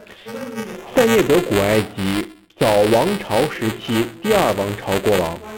塞涅德古埃及早王朝时期第二王朝国王。